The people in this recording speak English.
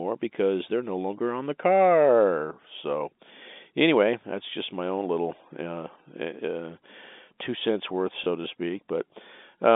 because they're no longer on the car. So, anyway, that's just my own little uh, uh, uh, two cents worth, so to speak. But um,